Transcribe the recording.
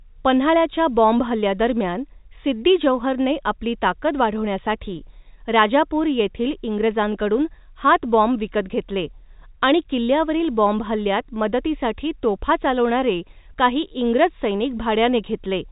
पन्हाळाच्या बॉम्बहल्ल्यादरम्यान, सिद्दी जौहरने आपली ताकद वाढविण्यासाठी राजापूर येथील इंग्रजांकडून हातबॉम्ब विकत घेतले आणि किल्ल्यावरील बॉम्बहल्ल्यात मदतीसाठी तोफा चालवणारे काही इंग्रज सैनिक भाड्याने घेतले,